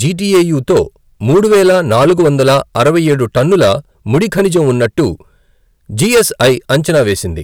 జిటిఎయుతో మూడువేల నాలుగు వందల అరవై ఏడు టన్నుల ముడి ఖనిజం ఉన్నట్టు జిఎస్ఐ అంచనా వేసింది.